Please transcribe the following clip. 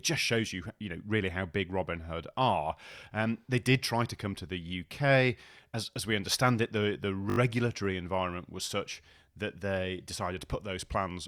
just shows you, you know, really how big Robinhood are. Um, they did try to come to the UK. As, as we understand it, the, the regulatory environment was such that they decided to put those plans